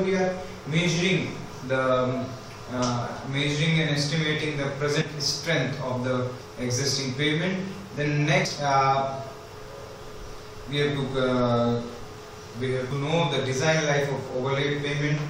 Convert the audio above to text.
we are measuring the um, uh, measuring and estimating the present strength of the existing pavement. Then next, uh, we have to uh, we have know the design life of overlaid pavement.